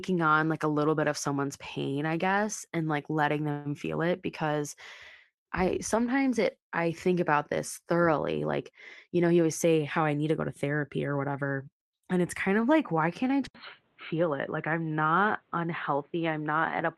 on like a little bit of someone's pain, I guess, and like letting them feel it because I sometimes it I think about this thoroughly. Like, you know, you always say how I need to go to therapy or whatever. And it's kind of like, why can't I just feel it? Like I'm not unhealthy. I'm not at a point